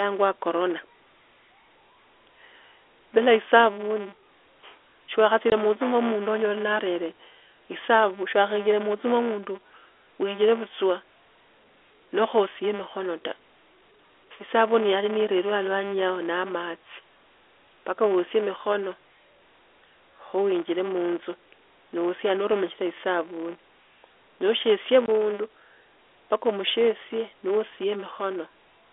vwalangwangwa corona. Bila e savuni shi wakhatsire munzu mwo mundu onyole narere isavu. Shi wakhenjire mwo mundu. winjire vutswa nokhosie mikhono ta. Savuni yali nirerirwe alwanyi yao na matsi mpaka wasie mikhono kho winjire munzu. Ne wasia norumishira e savuni noshesya mundu mpaka omshesye niwosie mikhono.